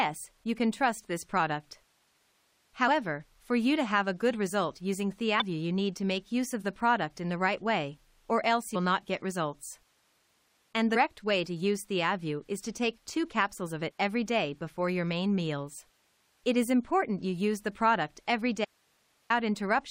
yes, you can trust this product. However, for you to have a good result using Theyavue, you need to make use of the product in the right way, or else will not get results. And the correct way to use Theyavue is to take two capsules of it every day before your main meals. It is important you use the product every day without interruptions,